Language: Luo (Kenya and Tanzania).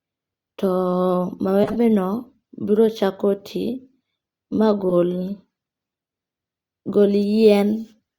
too mawembeno biro chako ti magol gol yien,